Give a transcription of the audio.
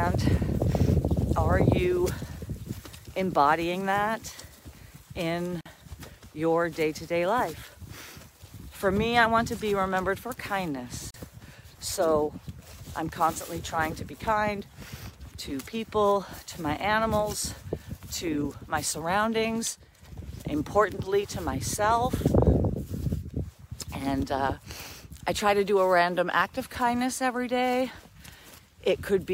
And are you embodying that in your day to day life? For me, I want to be remembered for kindness. So I'm constantly trying to be kind to people, to my animals, to my surroundings, importantly to myself. And uh, I try to do a random act of kindness every day. It could